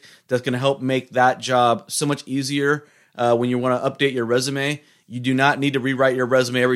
that's going to help make that job so much easier uh, when you want to update your resume. You do not need to rewrite your resume every